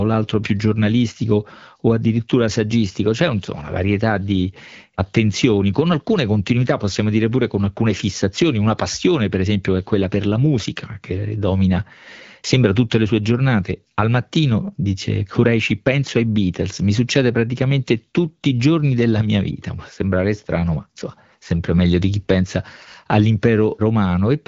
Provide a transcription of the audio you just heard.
l'altro più giornalistico o addirittura saggistico, c'è insomma, una varietà di attenzioni, con alcune continuità, possiamo dire pure con alcune fissazioni, una passione per esempio che è quella per la musica che domina Sembra tutte le sue giornate. Al mattino, dice Kureishi, penso ai Beatles, mi succede praticamente tutti i giorni della mia vita. Può sembrare strano, ma insomma, sempre meglio di chi pensa all'impero romano. E poi